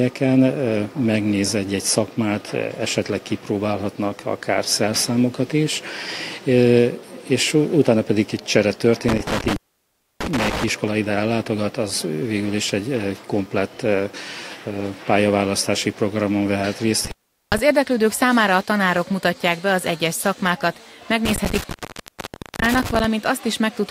megnéz egy-egy szakmát, esetleg kipróbál próbálhatnak akár szerszámokat is, és utána pedig egy csere történik, iskola ide ellátogat, az végül is egy komplett pályaválasztási programon vehet részt. érdeklődők számára a tanárok mutatják be az egyes szakmákat, megnézhetik valamint azt is megtudhatják